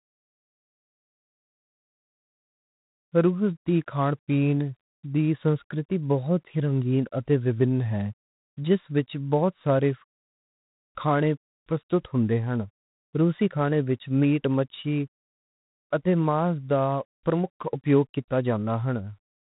روس دی کھان پین دی ثقافتی بہت ہی رنگین تے وکھری ہے۔ جس وچ بہت سارے کھانے پیش کیتے جاندے نیں۔ روسی کھانے وچ میٹ، مچھی تے ماس دا مُکھ اُپیوگ کیتا جاندا ہے۔